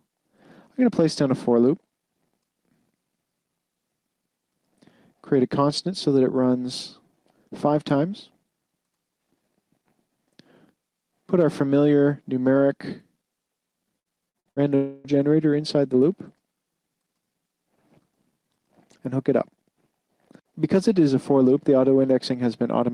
I'm going to place down a for loop, create a constant so that it runs five times, put our familiar numeric random generator inside the loop, and hook it up. Because it is a for loop, the auto-indexing has been